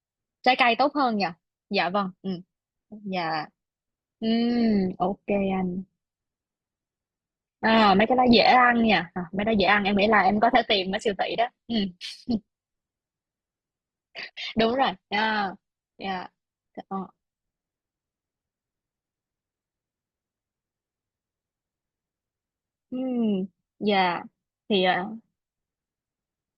trái cây tốt hơn nhỉ dạ vâng ừ dạ Ừm, ok anh À, mấy cái đó dễ ăn nha à, mấy đó dễ ăn em nghĩ là em có thể tìm ở siêu thị đó ừ, đúng rồi à, dạ ờ, ừ, dạ thì à,